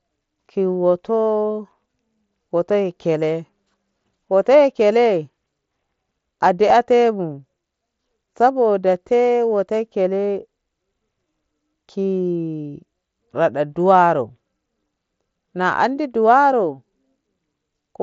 ki wo'oto wo'oto e kele wo'oto e kele a de'ai te bu saboda ke wo'oto kele ki raɓadduwaro na andi duwaro kuma